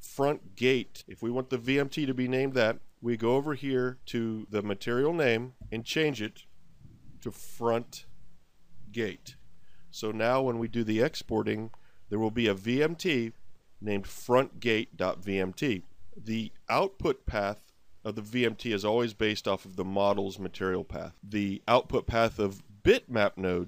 front gate, if we want the VMT to be named that, we go over here to the material name and change it to front gate. So now when we do the exporting, there will be a VMT named frontgate.vmt. The output path of the VMT is always based off of the model's material path. The output path of bitmap nodes,